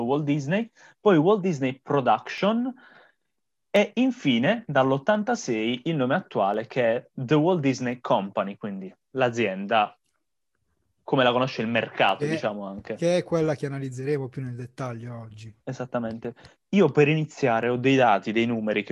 Walt Disney, poi Walt Disney Production e infine dall'86 il nome attuale che è The Walt Disney Company, quindi l'azienda come la conosce il mercato, che, diciamo anche. Che è quella che analizzeremo più nel dettaglio oggi. Esattamente. Io per iniziare ho dei dati, dei numeri che